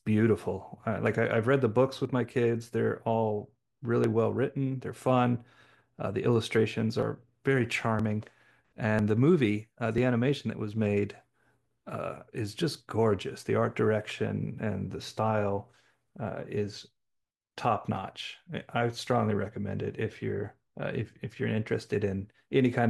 beautiful. Uh, like I, I've read the books with my kids. They're all really well written. They're fun. Uh, the illustrations are very charming, and the movie, uh, the animation that was made, uh, is just gorgeous. The art direction and the style, uh, is top notch. I I would strongly recommend it if you're uh, if if you're interested in any kind